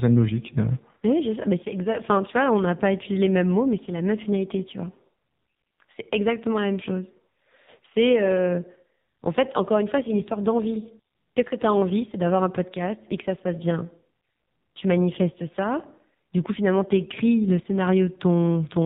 certaine logique derrière. Oui, c'est ça. Mais c'est exact. Enfin, tu vois, on n'a pas utilisé les mêmes mots, mais c'est la même finalité, tu vois. C'est exactement la même chose. C'est. Euh, en fait, encore une fois, c'est une histoire d'envie. Qu'est-ce que tu as envie C'est d'avoir un podcast et que ça se fasse bien. Tu manifestes ça. Du coup, finalement, tu écris le scénario de ton,